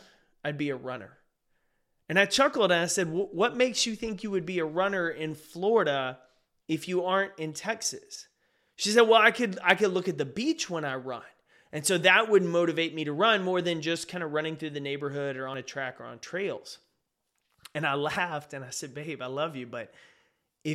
i'd be a runner and i chuckled and i said what makes you think you would be a runner in florida if you aren't in texas she said well i could i could look at the beach when i run and so that would motivate me to run more than just kind of running through the neighborhood or on a track or on trails and i laughed and i said babe i love you but if